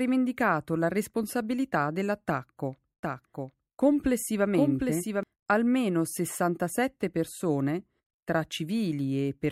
rivendicato la responsabilità dell'attacco. Complessivamente, almeno 67 persone, tra civili e